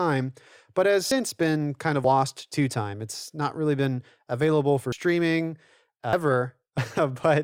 time, but has since been kind of lost to time. It's not really been available for streaming uh, ever. Uh, but